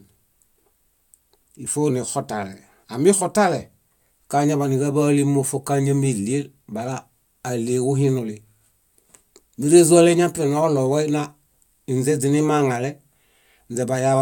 Ífo nixotale. Amixotale, kañaḃaniġaḃay ólimofokañameɭiel bala áɭeġu hinuli. Mérezuale ñapi nooɭo wai na ínźe źinimaŋale ínźe